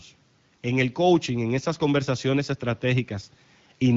En el coaching, en esas conversaciones estratégicas, y